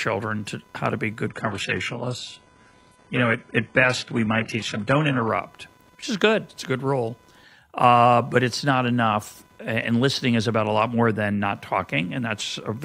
children to, how to be good conversationalists you know, at, at best, we might teach them don't interrupt, which is good. It's a good rule. Uh, but it's not enough. And listening is about a lot more than not talking. And that's a